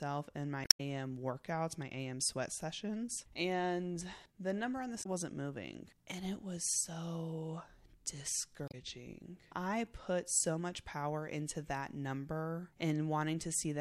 in my AM workouts, my AM sweat sessions, and the number on the wasn't moving. And it was so discouraging. I put so much power into that number and wanting to see